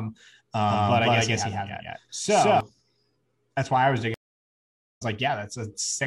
um, but i guess he hasn't yet so that's why I was digging like, yeah, that's a sick